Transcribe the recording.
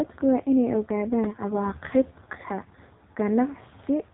Dadku waa inay ogaadaan cawaaqibka aqoonsi